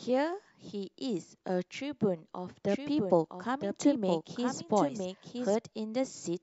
here he is a tribune of the people coming to make his voice heard in the seats